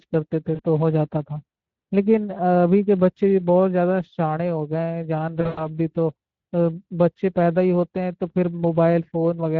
करते थे तो हो जाता था लेकिन अभी के बच्चे भी बहुत ज्यादा शाणे हो गए हैं जान रहे हो आप भी तो अ, बच्चे पैदा ही होते हैं तो फिर मोबाइल फोन वगैरह